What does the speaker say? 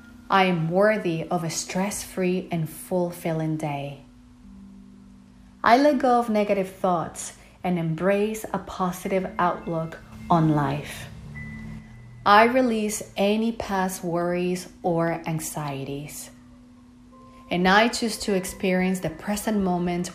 I am worthy of a stress free and fulfilling day. I let go of negative thoughts and embrace a positive outlook on life. I release any past worries or anxieties. And I choose to experience the present moment